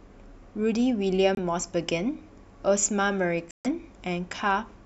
Rudy William Mosbergen Osman Merican and Ka